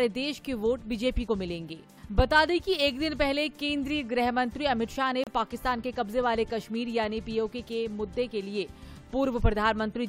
देश के vote BJP को मिलेंगे बता दें कि एक दिन पहले केंद्रीय गृह मंत्री अमित शाह ने पाकिस्तान के कब्जे वाले कश्मीर यानी पीओके के मुद्दे के लिए पूर्व प्रधानमंत्री